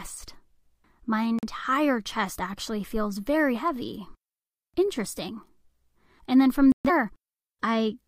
chest. My entire chest actually feels very heavy. Interesting. And then from there, I